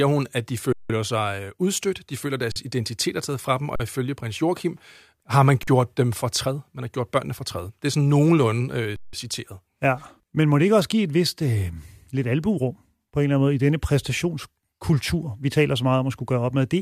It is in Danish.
hun, at de føler sig øh, udstødt, de føler deres identitet er taget fra dem, og ifølge prins Joachim har man gjort dem træd. Man har gjort børnene træd. Det er sådan nogenlunde øh, citeret. Ja, men må det ikke også give et vist øh, lidt alburum på en eller anden måde i denne præstationskultur, vi taler så meget om at skulle gøre op med? Det